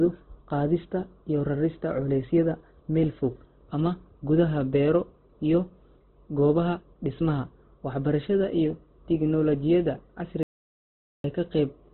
qaadista iyo rarista culeysyada meel fog ama gudaha beero iyo goobaha dhismaha. Waxbarashada iyo tiknoolajiyada casriga ka qayb